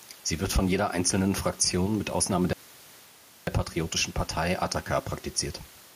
Sie wird von jeder einzelnen Fraktion mit Ausnahme der patriotischen Partei Ataka praktiziert.